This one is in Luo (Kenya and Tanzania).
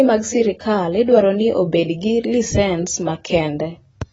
mag sikal idwaro ni obeg gi lisens makende.